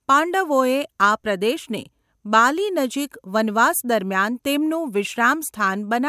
પાંડવોએ આ પ્રદેશને બાલી નજીક વનવાસ દરમિયાન તેમનું વિશ્રામસ્થાન